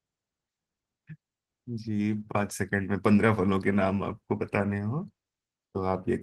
जी पांच सेकंड में पंद्रह फलों के नाम आपको बताने हो तो आप ये